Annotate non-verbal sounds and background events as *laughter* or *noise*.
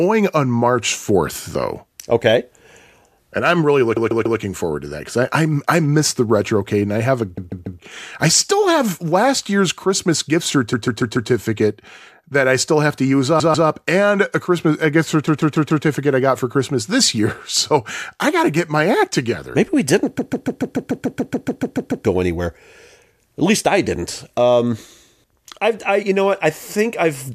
going on March 4th, though. Okay. And I'm really looking forward to that because I, I I miss the Retrocade and I have a I still have last year's Christmas gift certificate that I still have to use up and a Christmas a gift certificate I got for Christmas this year. *laughs* So I got to get my act together. Maybe we didn't go anywhere. At least I didn't. Um, I've, I, you know what? I think I've